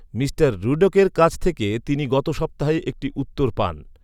Mister রুডকের কাছ থেকে তিনি গত সপ্তাহে একটি উত্তর পান।